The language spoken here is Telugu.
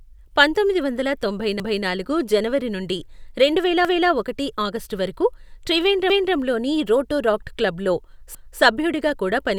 పంతొమ్మిది వందల తొంభై నాలుగు జనవరి నుండి రెండువేల ఒకటి ఆగస్టు వరకు, త్రివేండ్రంలోని రోటోరాక్ట్ క్లబ్లో సభ్యుడిగా కూడా